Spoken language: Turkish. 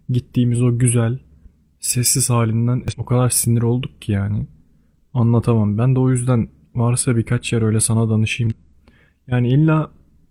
gittiğimiz o güzel, sessiz halinden O kadar sinir olduk ki yani. Anlatamam. Ben de o yüzden varsa birkaç yer öyle sana danışayım Yani illa